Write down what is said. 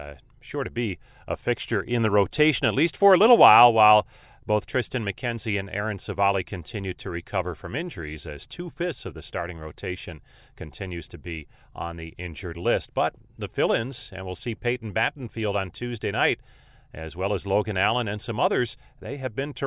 uh, sure to be a fixture in the rotation at least for a little while. While both Triston McKenzie and Aaron Civale continue to recover from injuries as two fifths of the starting rotation continues to be on the injured list. But the fill ins, and we'll see Peyton Battenfield on Tuesday night, as well as Logan Allen and some others. They have been